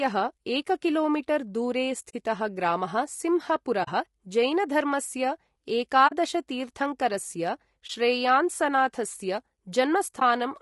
एककिलोमीटर् दूरे स्थितः ग्रामः सिंहपुरः जैनधर्मस्य एकादशतीर्थङ्करस्य श्रेयांसनाथस्य जन्मस्थानम्